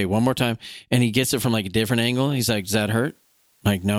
one more time and he gets it from like a different angle he's like does that hurt I'm like no